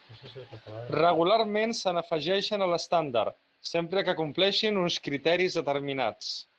Regularment se n'afegeixen a l'estàndard, sempre que compleixin uns criteris determinats.